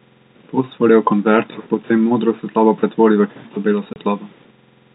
Fosforjev konvertor potem modro svetlobo pretvori v čisto belo svetlobo.